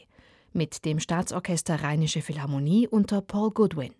mit dem Staatsorchester Rheinische Philharmonie unter Paul Goodwin.